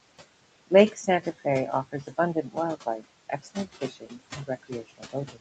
Lake Santa Fe offers abundant wildlife, excellent fishing and recreational boating.